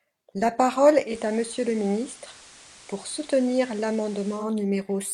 La parole est à Monsieur le ministre, pour soutenir l’amendement numéro